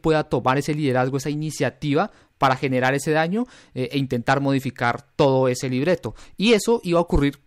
pueda tomar ese liderazgo, esa iniciativa para generar ese daño eh, e intentar modificar todo ese libreto. Y eso iba a ocurrir